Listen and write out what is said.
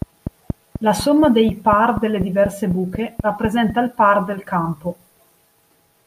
La somma dei par delle diverse buche rappresenta il par del campo.